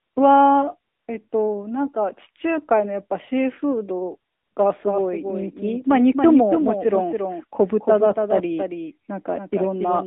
は、えっと、なんか地中海のやっぱシーフードがすごい人気、まあ、肉ももちろん小豚だったり、なんかいろんな、